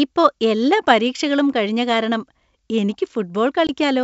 ഇപ്പോ എല്ലാ പരീക്ഷകളും കഴിഞ്ഞ കാരണം എനിക്ക് ഫുട്ബോൾ കളിക്കാലോ.